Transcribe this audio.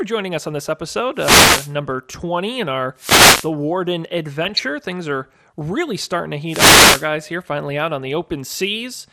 joining us on this episode, uh, number 20 in our The Warden Adventure. Things are really starting to heat up with our guys here finally out on the open seas.